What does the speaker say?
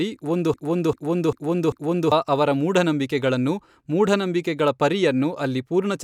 ಒಂದು ಅವರ ಮೂಢನಂಬಿಕೆಗಳನ್ನು ಮೂಢನಂಬಿಕೆಗಳ ಪರಿಯನ್ನು ಅಲ್ಲಿ ಪೂರ್ಣಚಂದ್ರ